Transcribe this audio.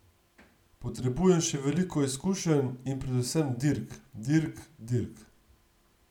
Potrebujem še veliko izkušenj in predvsem dirk, dirk, dirk ...